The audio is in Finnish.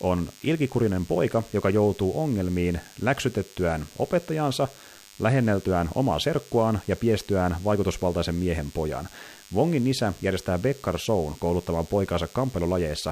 on ilkikurinen poika, joka joutuu ongelmiin läksytettyään opettajansa, lähenneltyään omaa serkkuaan ja piestyään vaikutusvaltaisen miehen pojan. Wongin isä järjestää Beckar Soun kouluttamaan poikaansa kampelulajeissa